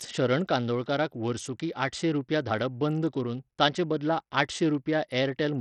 शरण कांदोळकाराक वर्सुकी आठशें रुपया धाडप बंद करून ताचे बदला आठशें रुपया एअरटेल